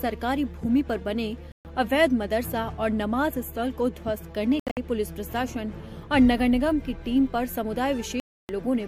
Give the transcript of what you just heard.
सरकारी भूमि पर बने अवैध मदरसा और नमाज स्थल को ध्वस्त करने गए पुलिस प्रशासन और नगर निगम की टीम पर समुदाय विशेष लोगों ने